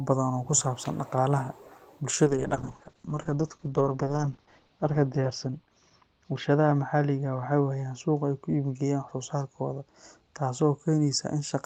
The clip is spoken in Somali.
badan oo ku saabsan dhaqaalaha, bulshada iyo dhaqanka. Marka dadku door bidaan dharka diyaarsan, warshadaha maxaliga ah waxay waayaan suuq ay ku iibgeeyaan wax-soo-saarkooda, taasoo keeneysa in shaqo